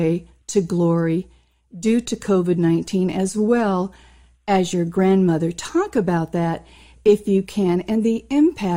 way to glory due to COVID 19, as well as your grandmother. Talk about that if you can and the impact